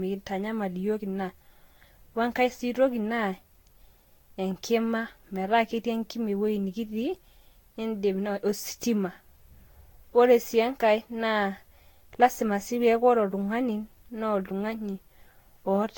neeku mitanyamal iyiook ina. wenkae sii toki naa, enkima metaa ketii enkima ewueji nikitii. ositima, ore sii enkae, naa lasima sii paa ore oltungani naa oltungani oota